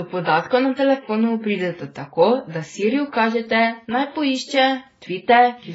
podatkov na telefonu pridete tako, da Siri ukažete, naj poišče tvite, ki